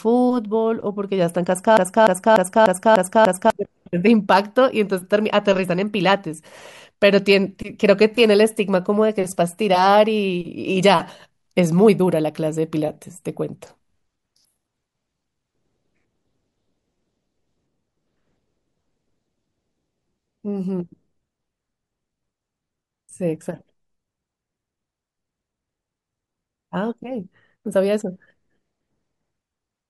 fútbol o porque ya están cascados deportes de impacto y entonces termi- aterrizan en pilates. Pero tien- ti- creo que tiene el estigma como de que es para estirar y, y ya. Es muy dura la clase de pilates, te cuento. Ujú, Sí, exacto. Ah, ok. No sabía eso.